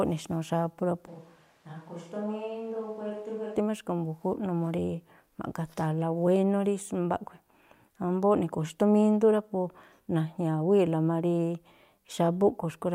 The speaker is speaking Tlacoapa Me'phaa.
ne̱xnu̱u̱ xábú rá, po na̱khu̱xtúmíndú juértí juértí má xkui̱ mbu̱júúꞌ numuu rí ma̱ꞌgata̱a̱la wénú rí smba a̱ꞌkhui̱. Ámbóꞌ ni̱khu̱xtúmíndú rá po, na̱jña̱wíi̱la má rí xábú a̱ꞌkhui̱